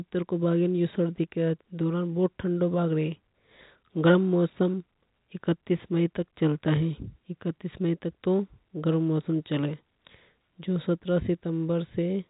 उत्तर को भाग हे नि यो सर्दी के दौरान बहुत ठंडा भाग रे। गर्म मौसम इकतीस मई तक चलता है। इकतीस मई तक तो गर्म मौसम चले जो सतरा सितम्बर से